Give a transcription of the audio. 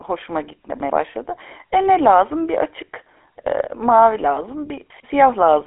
hoşuma gitmeye başladı. E ne lazım bir açık e, mavi lazım bir siyah lazım